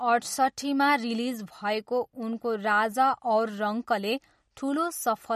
अठसट्ठीमा release भएको उनको राजा और रङ्कले ठुलो सफलता